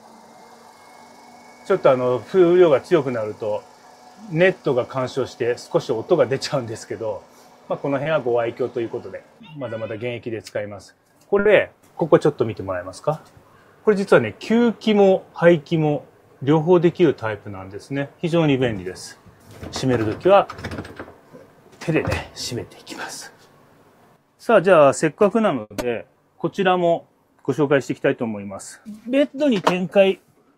ちょっとあの、風量が強くなると、ネットが干渉して少し音が出ちゃうんですけど、まあ、この辺はご愛嬌ということで、まだまだ現役で使います。これ、ここちょっと見てもらえますかこれ実はね、吸気も排気も両方できるタイプなんですね非常に便利です閉める時は手でね締めていきますさあじゃあせっかくなのでこちらもご紹介していきたいと思いますベッドに展開